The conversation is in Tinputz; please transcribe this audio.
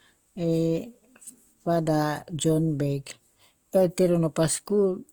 fr john berg. Eo he te rono pa skur,